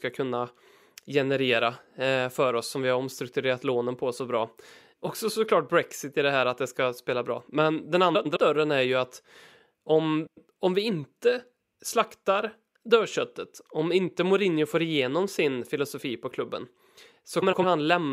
ska kunna generera eh, för oss som vi har omstrukturerat lånen på så bra också såklart Brexit i det här att det ska spela bra. Men den andra dörren är ju att om, om vi inte slaktar dörrköttet, om inte Mourinho får igenom sin filosofi på klubben, så kommer han lämna